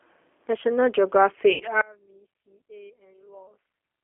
National Geographic R